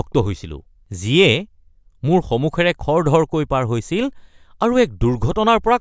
বিৰক্ত হৈছিলো যিয়ে মোৰ সমুখেৰে খৰধৰকৈ পাৰ হৈছিল আৰু এক দুৰ্ঘটনাৰ পৰা